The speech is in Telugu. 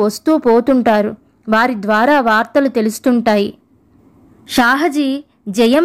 వస్తూ పోతుంటారు వారి ద్వారా వార్తలు తెలుస్తుంటాయి షాహజీ జయం